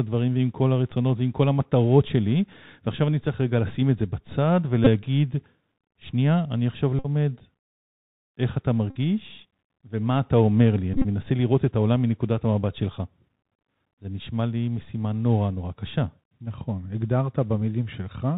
הדברים ועם כל הרצונות ועם כל המטרות שלי, ועכשיו אני צריך רגע לשים את זה בצד ולהגיד, שנייה, אני עכשיו לומד איך אתה מרגיש ומה אתה אומר לי. אני מנסה לראות את העולם מנקודת המבט שלך. זה נשמע לי משימה נורא נורא קשה. נכון, הגדרת במילים שלך